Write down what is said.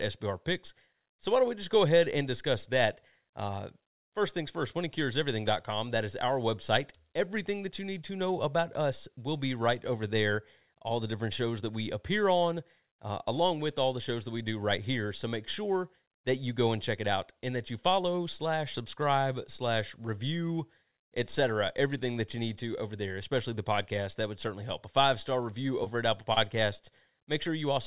SBR Picks. So why don't we just go ahead and discuss that? Uh, first things first, winningcureseverything.com. That is our website. Everything that you need to know about us will be right over there. All the different shows that we appear on, uh, along with all the shows that we do right here. So make sure that you go and check it out and that you follow slash subscribe slash review etc. Everything that you need to over there, especially the podcast, that would certainly help. A five star review over at Apple Podcasts. Make sure you also